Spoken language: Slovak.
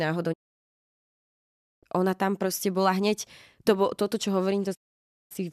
náhodou Ona tam proste bola hneď. To bo, toto, čo hovorím, to asi